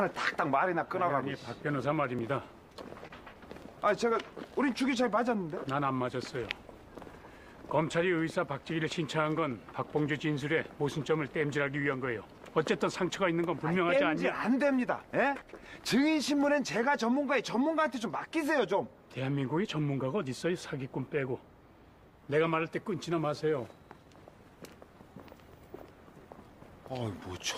딱딱 말이나 끊어가고 아니, 박 변호사 말입니다 아 제가 우린 주기자에 맞았는데 난 안 맞았어요 검찰이 의사 박지기를 신청한 건 박봉주 진술에 모순점을 땜질하기 위한 거예요 어쨌든 상처가 있는 건 분명하지 않냐 땜질 안 됩니다 예? 증인신문엔 제가 전문가의 전문가한테 좀 맡기세요 좀 대한민국의 전문가가 어디 있어요 사기꾼 빼고 내가 말할 때 끊지나 마세요 아이 뭐